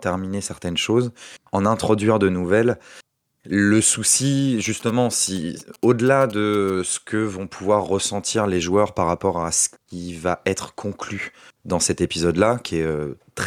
terminer certaines choses, en introduire de nouvelles. Le souci, justement, si au-delà de ce que vont pouvoir ressentir les joueurs par rapport à ce qui va être conclu dans cet épisode-là, qui est euh, très